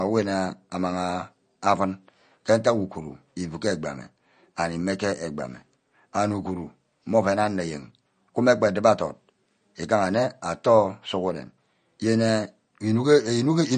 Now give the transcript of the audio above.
wone amang aven ke ntack uguru ífu ke egbi ame and ime ke egbi ame and uguru mme ba oven anor eyen wune mme gba edubor adot ígaha-nne attoh sughuren yene īnuck. inuck.